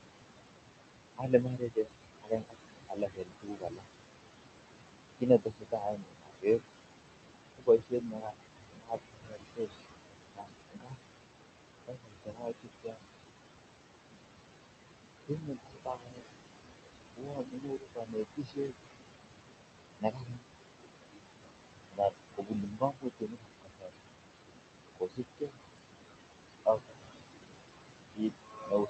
ak katunisiet Nebo tai ngap raritos akoboiboi togoshek kwaak akouyo nyoru kaanetishet nekararan amu nyoru saber neu saboni